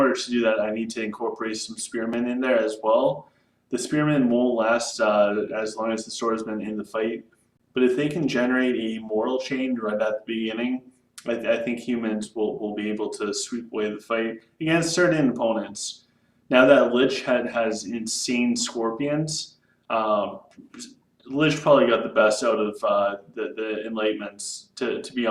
order to do that, I need to incorporate some spearmen in there as well. The spearmen won't last uh, as long as the swordsmen in the fight, but if they can generate a moral change right at the beginning, I, th I think humans will, will be able to sweep away the fight against certain opponents. Now that Lich had, has insane scorpions, um, Lich probably got the best out of uh, the, the Enlightenments, to, to be